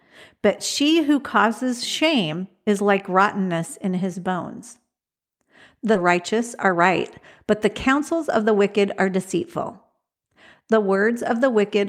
but she who causes shame is like rottenness in his bones. The righteous are right, but the counsels of the wicked are deceitful. The words of the wicked